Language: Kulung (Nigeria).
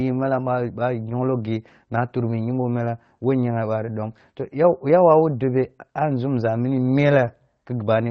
yi ɓoh a nyonglo ghi na tur ɓoh yimbo mela wo nyaghe ɓari ɗom, toh ya ya wawu dobe a nzumza mini ni mere khi ghi ɓani